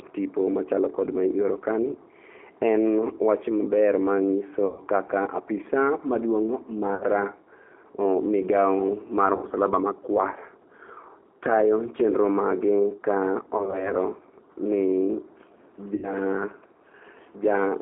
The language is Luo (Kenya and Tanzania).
tipo machalo kod miorokaeni. En wach maber manyiso kaka apisa maduong' mar migao mar msalaba makwar tayo chenro mage ka olero ni ja, ja